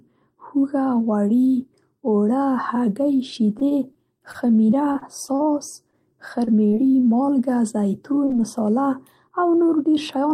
هوږه، غوړي، اوړه، هګۍ، شیدې، خمیره، ساس، خرمېړي، مالګه، زیتون، مصاله او نور ډېر شیان